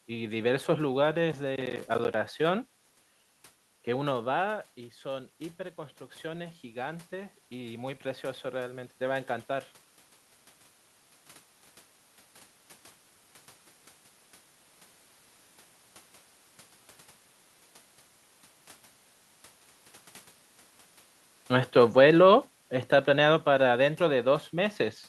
y diversos lugares de adoración que uno va y son hiperconstrucciones gigantes y muy preciosos realmente. Te va a encantar. Nuestro vuelo está planeado para dentro de dos meses.